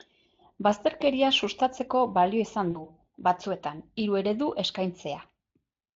Bazterkeria sustatzeko balio izan batzuetan, hiru eredu eskaintzea.